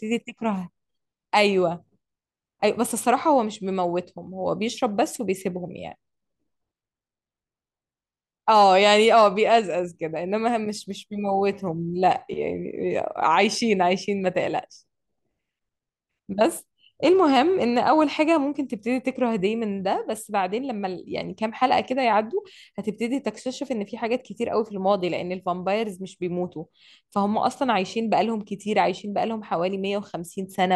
تكره ايوه ايوه بس الصراحة هو مش بيموتهم هو بيشرب بس وبيسيبهم يعني اه يعني اه بيقزقز كده انما هم مش مش بيموتهم لا يعني عايشين عايشين ما تقلقش بس المهم ان اول حاجه ممكن تبتدي تكره دايما من ده بس بعدين لما ال- يعني كام حلقه كده يعدوا هتبتدي تكتشف ان في حاجات كتير قوي في الماضي لان الفامبايرز مش بيموتوا فهم اصلا عايشين بقالهم كتير عايشين بقالهم حوالي 150 سنه